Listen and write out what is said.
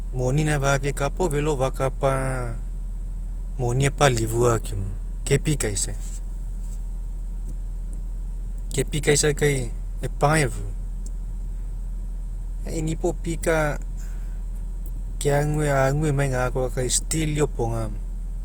moni gaina fafia kapa ao felo fakapa aga, moni apalifua keoma, kepikaisai. Kepikaisai kai epagai efua inipo pika keague ague emai gakoa kai still iopogamo.